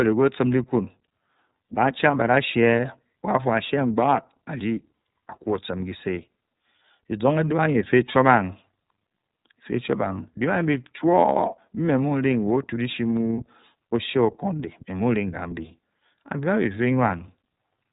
ke. o-tchim dikun banchan ba da-shee wa afu a sheng baat a-jei afe o-tchim kise dizung eduu anyi eti-enuong. eti. e-chambang. biem chuo nbi-muring wa otu nichi mu o-suee okundi me-muring kambi